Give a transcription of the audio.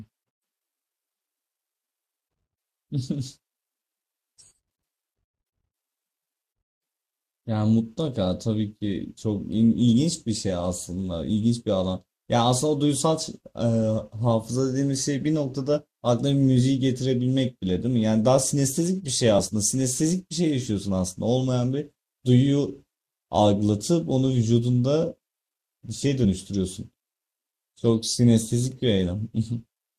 hı. Yani mutlaka tabii ki çok il- ilginç bir şey aslında. ilginç bir alan. Ya aslında o duysal ç- e, hafıza dediğimiz şey bir noktada aklına bir müziği getirebilmek bile değil mi? Yani daha sinestezik bir şey aslında. Sinestezik bir şey yaşıyorsun aslında. Olmayan bir duyuyu algılatıp onu vücudunda bir şey dönüştürüyorsun. Çok sinestezik bir eylem.